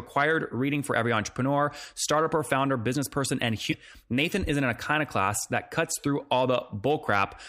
required reading for every entrepreneur, startup or founder, business person, and human. Nathan is in of class that cuts through all the bullcrap.